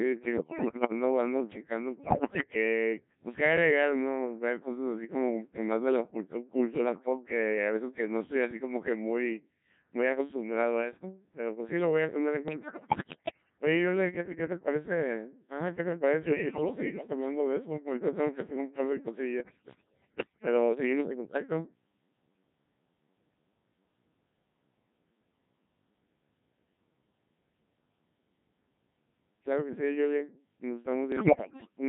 sí, te digo, como ando, ando, ando checando como que, que, pues qué agregar, ¿no? Ver cosas así como que más de la pultu- cultura pop, que a veces que no estoy así como que muy, muy acostumbrado a eso, pero pues sí, lo voy a tener en cuenta. Oye, Yule, ¿qué te, qué te parece? Ajá, ¿qué te parece? Y luego seguimos hablando de eso. Ahorita tengo que hacer un par de cosillas, pero seguimos en contacto. Claro que sí, Yule. Nos estamos viendo. Un